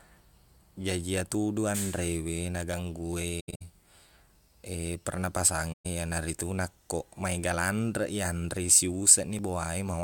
Iye-iyetu duanrewe naganggu e pernapasangnge, iyanaritu nakko maega lanreq yanri, siuseqni boa e,